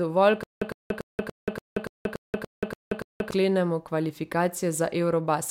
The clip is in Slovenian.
dovolj sklenemo kvalifikacije za eurobasket.